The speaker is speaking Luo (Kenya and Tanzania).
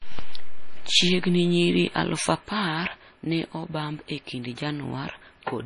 Chiegni nyiri 10,000 ne obamb e kind Januar kod